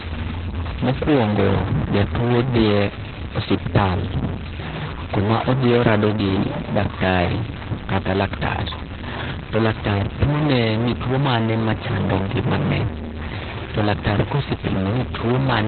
Mokwongo, jatuo dhie osiptal kuma odhi orado gi daktari kata laktar. To laktar pimone ni tuo mane machando ngimane. To laktar kosepimo ni tuo mane